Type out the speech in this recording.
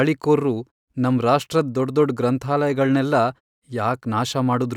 ದಾಳಿಕೋರ್ರು ನಮ್ ರಾಷ್ಟ್ರದ್ ದೊಡ್ದೊಡ್ ಗ್ರಂಥಾಲಯಗಳ್ನೆಲ್ಲ ಯಾಕ್ ನಾಶ ಮಾಡುದ್ರು